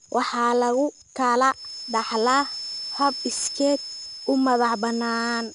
waxaa lagu kala dhaxlaa hab iskeed u madax-bannaan.